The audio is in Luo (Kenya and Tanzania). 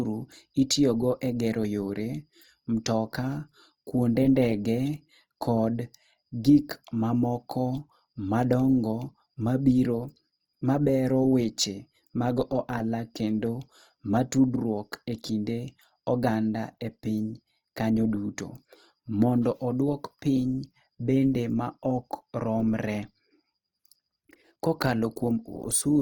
itiogo e gero yore mtoka, kwonde ndege, kod gik mamoko madongo mabiro mabero weche mag o ala kendo matudrwuok e kinde oganda e piny kanyo duto. Mondo oduok piny bende ma okromre. Kokalo kuom osuru